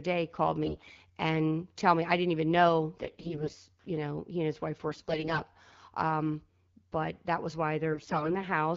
day called me and tell me i didn't even know that he was you know he and his wife were splitting up um, but that was why they're selling the house